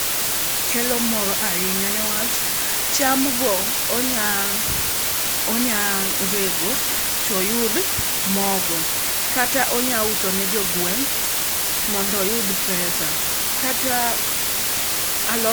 kelo mor ahinya newach cham go onya, onya rego toyud mogo kata onya uso ne jogweng' mondo oyud pesa kata, alot